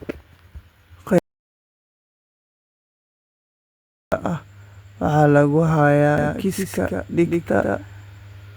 ah waxa lagu hayaa kiiska dhegta